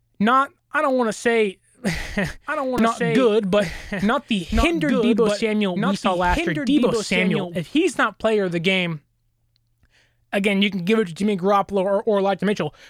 Not, I don't want to say not good, but not the hindered Deebo Samuel we saw last year. Deebo Samuel, if he's not player of the game, again, you can give it to Jimmy Garoppolo or, or Elijah Mitchell,